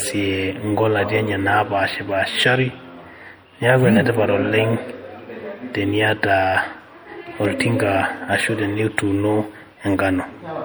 inkolati enye napashipashari niaku enetipat oleng teniata oltinka ashu tenituuno enkano.